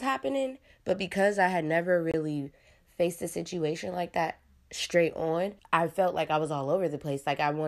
happening, but because I had never really faced a situation like that straight on, I felt like I was all over the place. Like I wanted